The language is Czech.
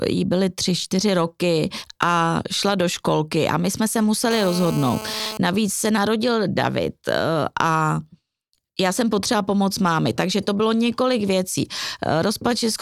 jí byly tři, čtyři roky a šla do školky a my jsme se museli rozhodnout. Navíc se narodil David eh, a já jsem potřeba pomoc mámy, takže to bylo několik věcí. Eh, rozpad